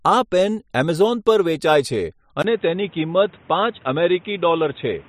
આ pen Amazon પર વેચાય છે અને તેની કિંમત પાંચ અમેરિકી ડોલર છે.